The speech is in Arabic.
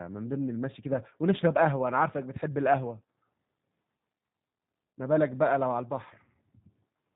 من ضمن المشي كده ونشرب قهوه انا عارفك بتحب القهوه ما بالك بقى لو على البحر